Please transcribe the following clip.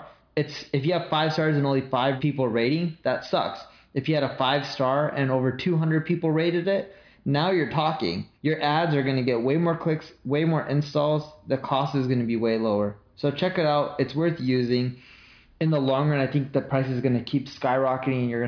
It's if you have five stars and only five people rating, that sucks. If you had a five star and over 200 people rated it, now you're talking. Your ads are going to get way more clicks, way more installs. The cost is going to be way lower. So check it out. It's worth using. In the long run, I think the price is going to keep skyrocketing and you're going